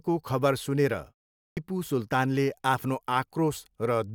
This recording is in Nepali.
खबर सुनेर टिपू सुल्तानले आफ्नो आक्रोश र